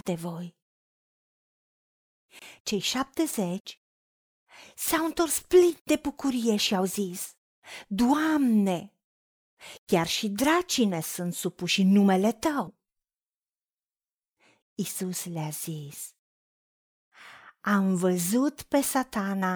de voi. Cei șaptezeci s-au întors plini de bucurie și au zis, Doamne, chiar și dracine sunt supuși în numele Tău. Isus le-a zis, am văzut pe satana